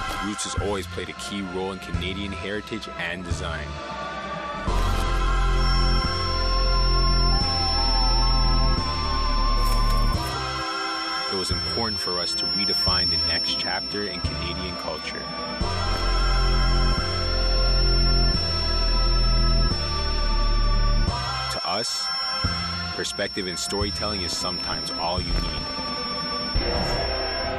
Roots has always played a key role in Canadian heritage and design. It was important for us to redefine the next chapter in Canadian culture. To us, perspective and storytelling is sometimes all you need.